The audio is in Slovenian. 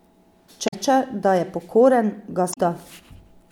reče, da je pokoren, ga spustita.